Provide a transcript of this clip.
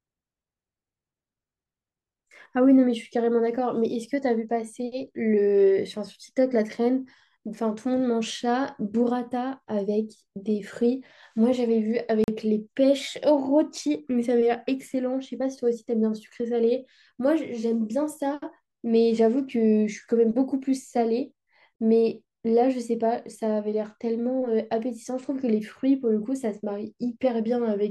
Ah oui, non, mais je suis carrément d'accord. Mais est-ce que tu as vu passer le... enfin, sur TikTok la traîne, enfin, tout le monde mange ça, burrata avec des fruits. Moi, j'avais vu avec les pêches rôties, mais ça avait l'air excellent. Je sais pas si toi aussi t'aimes bien le sucré salé. Moi, j- j'aime bien ça, mais j'avoue que je suis quand même beaucoup plus salée. Mais là, je sais pas, ça avait l'air tellement euh, appétissant. Je trouve que les fruits, pour le coup, ça se marie hyper bien avec